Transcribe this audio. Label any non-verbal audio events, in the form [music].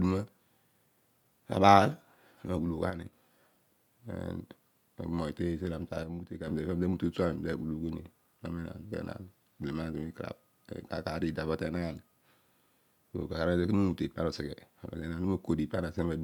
kaduma. abaal ami naakpulughu ghani [unintelligible] aduma la ami na tumo omute totu ami. ami taakpulughu ni akol enaam abelema an zami mi karabh ami. pami omute ana tu mo kodi pana seghe maduma